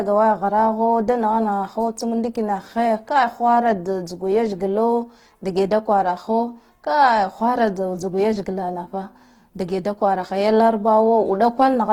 waygawayaha hrahoda naha nahaho ndikina he kai hwara da tsgwa lethgla, dage da kwaraho kai hwara da tsagwa lethgla nata dage da kwara ha ya larabawa uɗa kwal naha